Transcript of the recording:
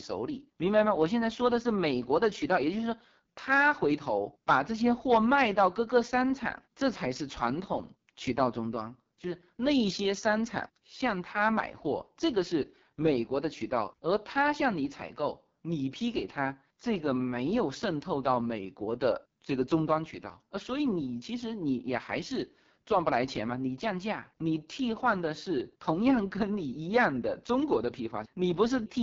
手里，明白吗？我现在说的是美国的渠道，也就是说，他回头把这些货卖到各个商场，这才是传统渠道终端。就是那些商场向他买货，这个是美国的渠道，而他向你采购，你批给他，这个没有渗透到美国的这个终端渠道，呃，所以你其实你也还是赚不来钱嘛。你降价，你替换的是同样跟你一样的中国的批发你不是替